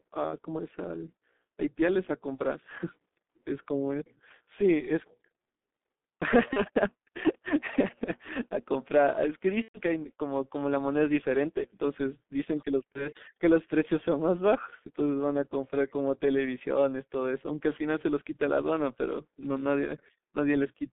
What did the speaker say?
a ¿cómo es? Al, a Ipiales a comprar. Es como, eh, sí, es a comprar. Es que dicen que hay como, como la moneda es diferente, entonces dicen que los, pre- que los precios son más bajos, entonces van a comprar como televisiones, todo eso, aunque al final se los quita la aduana, pero no nadie, nadie les quita